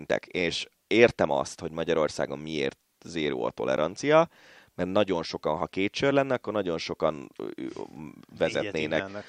szintek, és értem azt, hogy Magyarországon miért zéró a tolerancia, mert nagyon sokan, ha két sör lenne, akkor nagyon sokan vezetnének.